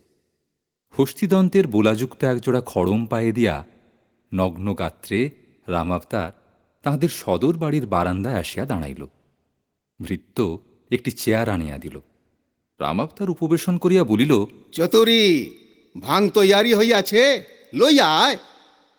হস্তিদন্তের বোলাযুক্ত একজোড়া খড়ম পায়ে দিয়া নগ্নগাত্রে রামাবতার তাঁদের সদর বাড়ির বারান্দায় আসিয়া দাঁড়াইল ভৃত্য একটি চেয়ার আনিয়া দিল রামাবতার উপবেশন করিয়া বলিল চতুরি ভাং তৈয়ারি হইয়াছে লইয়ায় আয়